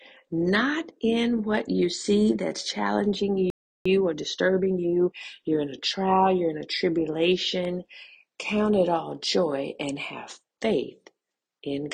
not in what you see that's challenging you or disturbing you. You're in a trial, you're in a tribulation. Count it all joy and have faith in